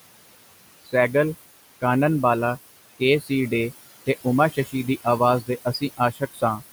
Sehgal, Kanan Bala, K. C. Dey, ਤੇ ਉਮਾ ਸ਼ਸ਼ੀ ਦੀ ਆਵਾਜ਼ ਦੇ ਅਸੀਂ ਆਸ਼ਕ ਸਾਂ.